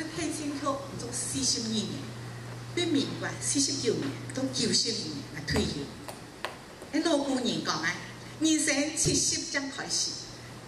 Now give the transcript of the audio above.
太清楚，从四十二年，八民国四十九年到九十年阿退休。阿老古人讲啊，人生七十将开始，